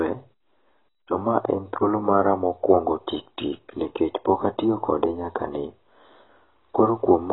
to ma en thuolo mara mokuongo tik tik. Pok atiyo kode nyaka nene. Koro kuom